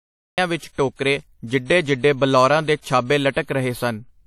ਚੁਬਾਰਿਆਂ ਵਿੱਚ ਟੋਕਰੇ ਜਿੱਡੇ ਜਿੱਡੇ ਬਲੌਰਾਂ ਦੇ ਛਾਬੇ ਲਟਕ ਰਹੇ ਸਨ.